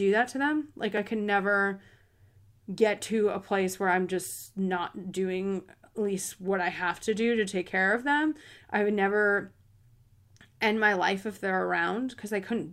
do that to them. Like, I could never get to a place where I'm just not doing at least what I have to do to take care of them. I would never end my life if they're around because I couldn't